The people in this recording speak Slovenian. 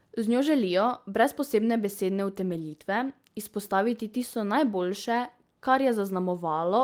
Z njo želijo, brez posebne besedne utemeljitve, izpostaviti tisto najboljše, kar je zaznamovalo